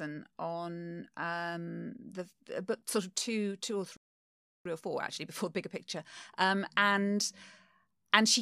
on um, the but sort of two two or three or four actually before the bigger picture, um, and and she